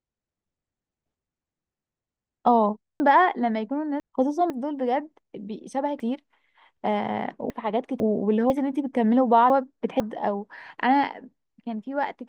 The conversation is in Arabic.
اه خصوصا بقى لما يكونوا الناس دول بجد بي- شبهك في حاجات كتير آه واللي هو بتحس ان انت بتكملوا بعض او انا كان في وقت